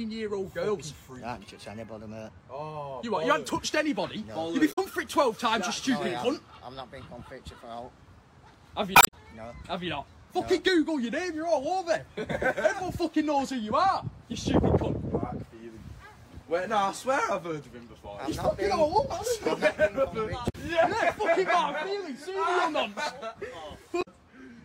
year old girls. Freak. haven't touched anybody, mate. Oh, you, what, you haven't touched anybody? No. you would be done for it 12 times, you stupid cunt. I'm not being picture for help. Have No. Have you not? Fucking Google your name, you're all over. Everyone fucking knows who you are, you stupid cunt. Wait, no, I swear I've heard of him before. I'm He's fucking being, all over. i Yeah, yeah fucking Mark Feely, see you, nonce.